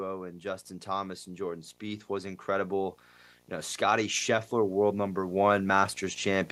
duo, and Justin Thomas and Jordan Spieth was incredible. You know, Scotty Scheffler, world number one, Masters champion,